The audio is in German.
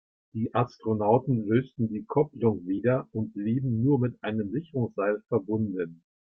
Die Astronauten lösten die Kopplung wieder und blieben nur mit einem Sicherungsseil verbunden.